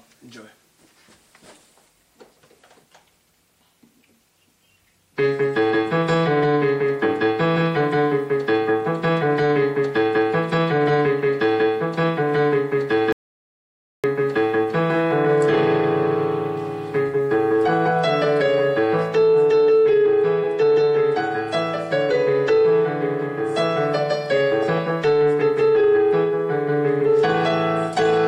Enjoy.